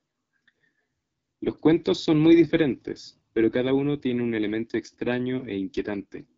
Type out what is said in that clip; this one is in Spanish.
Los cuentos son muy diferentes, pero cada uno tiene un elemento extraño e inquietante.